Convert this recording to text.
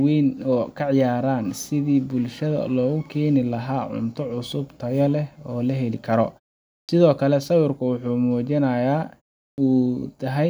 weyn ka ciyaaraan sidii bulshada loogu keeni lahaa cunto cusub, tayo leh, oo la heli karo. Sidoo kale, sawirku wuxuu muujinayaa sida ay u tahay